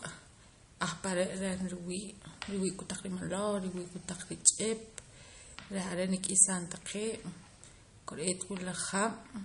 ahpare' ahpare' reh nriwii' riwii' kotaq rimaloj riwii' kotaq rich'ip reh are' rik'isaam taqee' kore'eet wula hab'